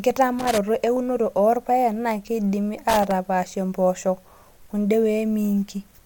enkitamaroto eunoto oorpaek nakeidimi atapashie mpooshok, kundee wemiingi.